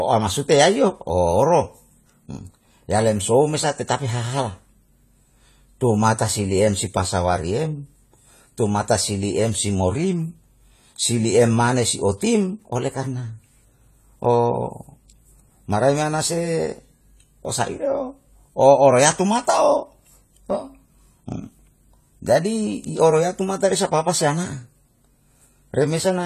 ama sute yaiyo? oro. Yalem sou me sah tetapi hahala, dong matasili em si pasawari em, dong mataili em si morim, sili em mane si otin, oleh karna marai me ana se osaido. o orayatu matao. Jadi i oroyatu mata esa papa si ana'a, remesa na